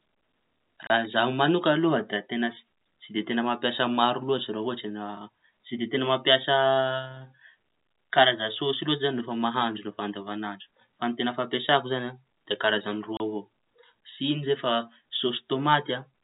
Raha zaho mañokaña aloha da teña tsy de tsy teña mampiasa maro loatsy no raotsa no raha tsy de teña mampiasa karaza sôsy loatsy zañy no fa mahandrono fa andavañandro. Fa teña fampiasako zañy roa avao tsy iño zay fa sôsy tomaty an